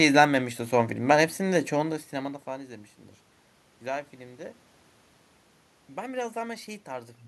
izlenmemişti son film. Ben hepsini de çoğunu da sinemada falan izlemişimdir. Güzel filmdi. Ben biraz daha ama şey tarzı.